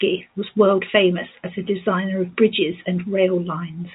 was world-famous as a designer of bridges and rail lines.